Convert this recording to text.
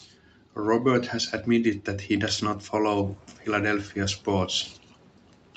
Robert has admitted that he does not follow Philadelphia sports.